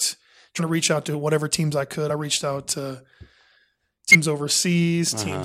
trying to reach out to whatever teams I could. I reached out to teams overseas, uh-huh. teams